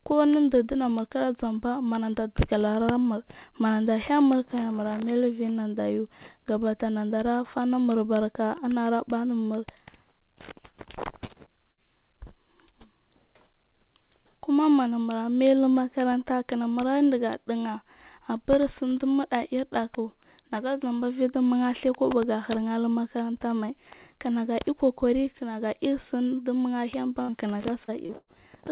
Kunuɗu dumurasika zanba manada digal aramul mada liya kinaya mail u ivi nayayu gabata nadarafenumur bak-rka inara barnumur kuma manamul mailu makaranta kinamurdiga digha abur sindimu da irdak naga zanba ivin dumum dha kobo ga hir anumakaranta mai kinayi kokari kinaga law sindu munki yanbak nansai liw